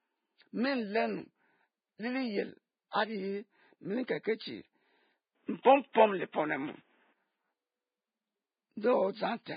nmi leuu le-liyel ali nmilikekel che, mpom le pom le mom ndze odzang ntem